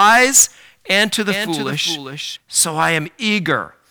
wise and to the foolish. So I am eager